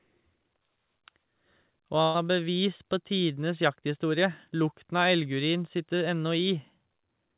Og han har bevis på tidenes jakthistorie - lukten av elgurin sitter ennå i.